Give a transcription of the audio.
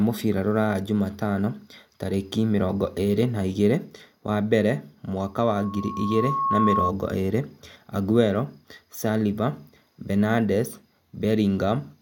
mũbira Rūraya Jumatano tarĩki mĩrongo ĩrĩ na igĩrĩ wa mbere mwaka wa ngiri igĩrĩ na mĩrongo ĩrĩ: Aguero, Saliva, Benades, Mberingam,